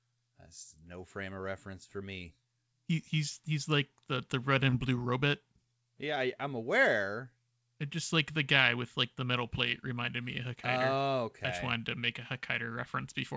That's no frame of reference for me. He, he's he's like the the red and blue robot. Yeah, I, I'm aware. It just like the guy with like the metal plate reminded me of Hakaider. Oh, okay. I just wanted to make a Hakaider reference before